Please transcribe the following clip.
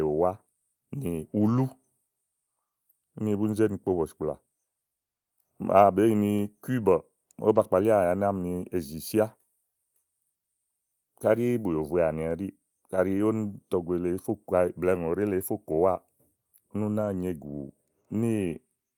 ùwá nì ulú úni búni zé ni kpo bɔ̀sìkplà màa ówó bèé yi kúìbɛ, ba kpalià ɛnɛ́ àámi ni èzì síá káɖí bùyòvoè àni àni ɛɖíì kaɖi ówo nì tɔgbe le blɛ̀ɛ ùŋò ɖèé le èé fo kò ùwaà, úni ú náa nyesù níì